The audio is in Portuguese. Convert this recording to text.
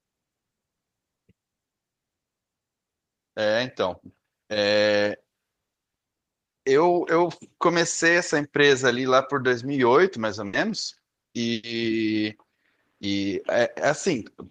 É, então. É, Eu, eu comecei essa empresa ali lá por 2008, mais ou menos, e, e é, é assim,